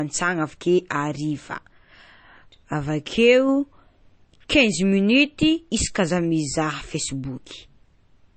mantsiagna avakeo hariva avakeo quinze minute isaky zah mizaha facebook.